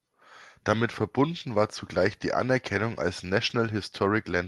Damit verbunden war zugleich die Anerkennung als National Historic